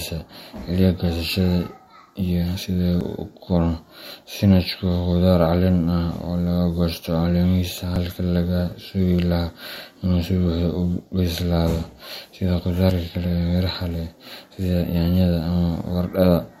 xilliga goosashada, iyo sida uu u koro. Isbinaajku waa khudaar caleen ah oo laga goosto caleemihiisa halkii laga sugi lahaa inuu si buuxda u bislaado sida khudaarka kale ee miraha leh sida yaanyada ama baradhada.